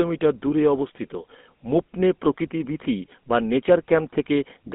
kilometre দূরে অবস্থিত, মুপ্নে প্রকৃতি বীথি বা নেচার ক্যাম্প থেকে